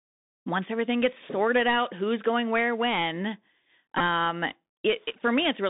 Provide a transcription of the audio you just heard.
once everything gets sorted out, who's going where, when. Um, it, for me, it's